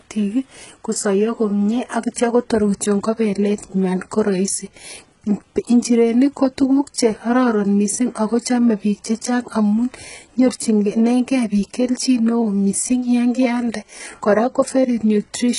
korotik ih kosoiyo komie ak itya tor kityo ko belet nywan ko roisi. Njirenik ko tuguk chekororon kot missing ako chome biik chechang amun nyorchinengee biik kelchin neoo missing yon kealde kora ko very nutritious